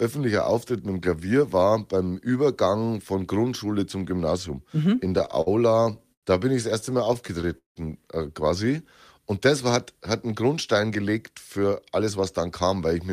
öffentlicher Auftritt mit dem Klavier war beim Übergang von Grundschule zum Gymnasium mhm. in der Aula. Da bin ich das erste Mal aufgetreten äh, quasi. Und das hat, hat einen Grundstein gelegt für alles, was dann kam, weil ich mir